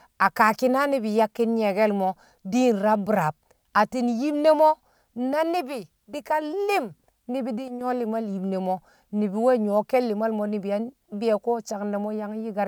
a kaa ki̱na ni̱bi̱ yakki̱n nyi̱ye̱ke̱l mo̱ diin rab biraab atti̱n yim ne̱ mo̱. na ni̱bi̱ dikan lim ni̱bi̱ di̱ nyo li̱mal yim ne mo̱. ni̱bi̱ we̱ nyokel li̱mal ni̱bi̱ yang bi̱yo̱ko̱ sang ne mo̱ yang yi̱karke̱l